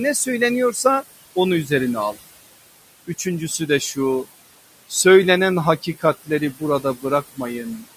ne söyleniyorsa onu üzerine al. Üçüncüsü de şu söylenen hakikatleri burada bırakmayın.